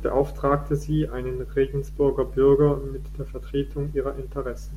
beauftragten sie einen Regensburger Bürger mit der Vertretung ihrer Interessen.